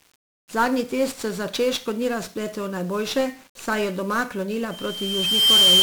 Zadnji test se za Češko ni razpletel najboljše, saj je doma klonila proti Južni Koreji.